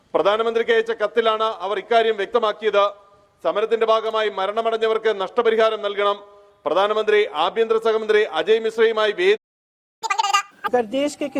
പ്രധാനമന്ത്രിക്ക് അയച്ച കത്തിലാണ് അവർ ഇക്കാര്യം വ്യക്തമാക്കിയത് സമരത്തിന്റെ ഭാഗമായി മരണമടഞ്ഞവർക്ക് നഷ്ടപരിഹാരം നൽകണം പ്രധാനമന്ത്രി ആഭ്യന്തര സഹമന്ത്രി അജയ് മിശ്രയുമായി വേദി പങ്കിടരുത് അഗർ ദേശ് കെ